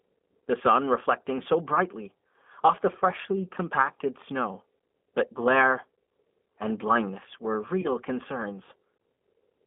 The sun reflecting so brightly off the freshly compacted snow that glare and blindness were real concerns